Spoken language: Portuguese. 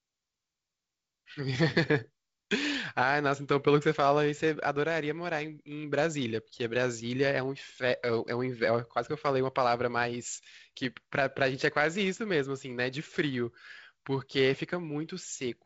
Ah, nossa, então pelo que você fala, aí você adoraria morar em, em Brasília, porque Brasília é um, infe- é um, é um é Quase que eu falei uma palavra mais que pra, pra gente é quase isso mesmo, assim, né? De frio. Porque fica muito seco.